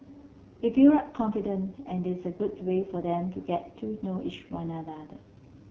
it build up confident and is a good way for them to get to know is on other